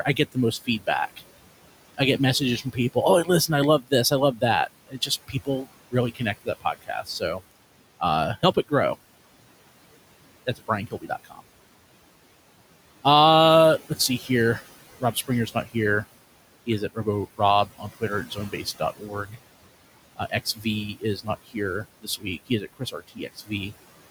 I get the most feedback. I get messages from people. Oh, listen, I love this. I love that. It just people really connect to that podcast. So uh, help it grow. That's at briankilby.com. Uh, let's see here. Rob Springer's not here. He is at RoboRob on Twitter and zonebase.org. Uh, XV is not here this week. He is at Chris and